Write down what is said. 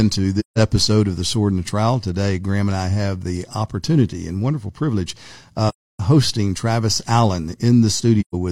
to this episode of The Sword and the Trowel. Today, Graham and I have the opportunity and wonderful privilege of hosting Travis Allen in the studio with